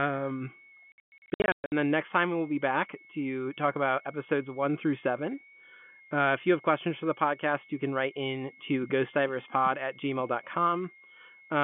um. But yeah, and then next time we'll be back to talk about episodes one through seven. Uh, if you have questions for the podcast, you can write in to ghostdiverspod at gmail.com.